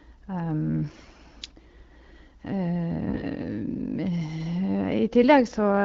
I tillegg så